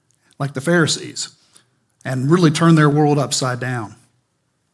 like the Pharisees, and really turn their world upside down.